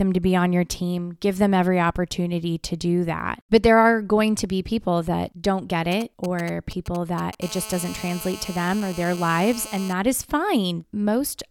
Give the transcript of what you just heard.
them to be on your team, give them every opportunity to do that. But there are going to be people that don't get it or people that it just doesn't translate to them or their lives. And that is fine. Most